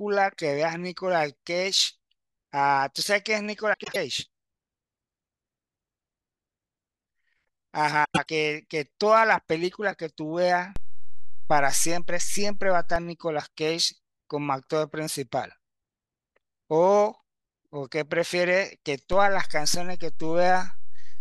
que veas Nicolas Cage, ah, ¿tú sabes qué es Nicolas Cage? Ajá, que, que todas las películas que tú veas para siempre, siempre va a estar Nicolas Cage como actor principal. O, o qué prefiere que todas las canciones que tú veas,